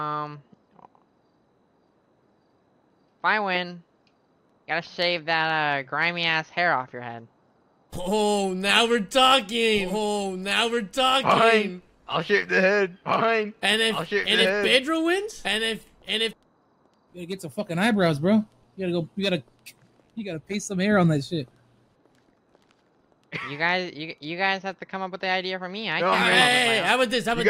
um... If I win, gotta shave that, uh, grimy-ass hair off your head. Oh, now we're talking. Fine. I'll shave the head. And if and if Pedro wins? You gotta get some fucking eyebrows, bro. You gotta go you gotta you gotta paste some hair on that shit. You guys you you guys have to come up with the idea for me. I no, can't. Hey, hey, how about this? How about you